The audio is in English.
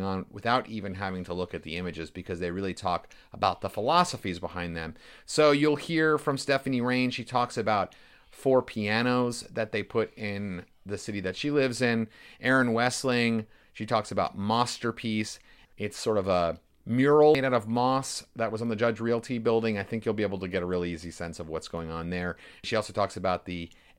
on without even having to look at the images because they really talk about the philosophies behind them. So you'll hear from Stephanie Rain. She talks about four pianos that they put in the city that she lives in. Erin Wessling, she talks about masterpiece. It's sort of a mural made out of moss that was on the Judge Realty building. I think you'll be able to get a really easy sense of what's going on there. She also talks about the